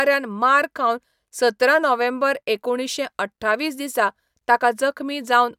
मार खावन सतरा नोव्हेंबर एकुणीश्शें अठ्ठावीस दिसा ताका जखमी जावन